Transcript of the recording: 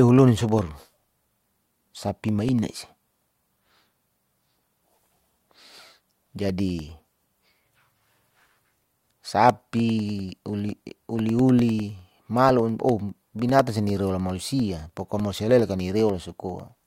huloni sabaru sapi mainas, jadi sapi, uliuli, malon oh binatan sini reola mausia pokomo sialela kan nireola sukoa